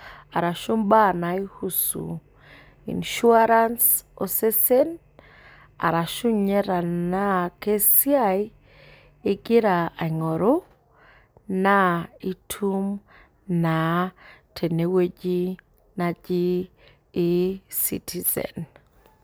ashu mbaa nai husu insurance osesen arashu nye tanaa kesiai ingira aingoru na itum naa tenewueji naji e citizen